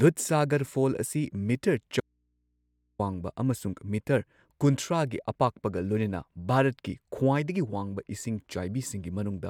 Dudhsagar fall ꯑꯁꯤ metre ꯑꯋꯥꯡꯕ ꯑꯃꯁꯨꯡ ꯃꯤꯇꯔ ꯀꯨꯟꯊ꯭ꯔꯥꯒꯤ ꯑꯄꯥꯛꯄꯒ ꯂꯣꯏꯅꯅ ꯚꯥꯔꯠꯀꯤ ꯈ꯭ꯋꯥꯏꯗꯒꯤ ꯋꯥꯡꯕ ꯏꯁꯤꯡꯆꯥꯏꯕꯤꯁꯤꯡꯒꯤ ꯃꯅꯨꯡꯗ